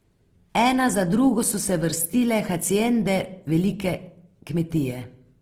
Ena za drugo so se vrstile haciende, velike kmetije.